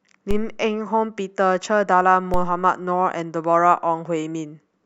Lim Eng Hock Peter Che Dah Mohamed Noor and Deborah Ong Hui Min